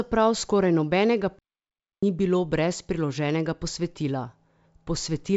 Pravzaprav skoraj nobenega ni bilo brez priloženega posvetila: "Posvetila